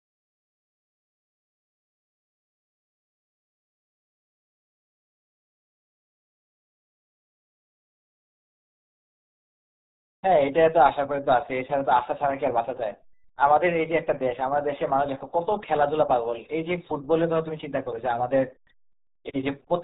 হ্যাঁ এটা তো আশা করে তো আছে এছাড়া তো আশা ছাড়া কি আর বাঁচা যায় আমাদের এই যে একটা দেশ আমাদের দেশে মানুষ দেখো কত খেলাধুলা পাগল এই যে ফুটবলের কথা তুমি চিন্তা করো যে আমাদের এই যে প্রতি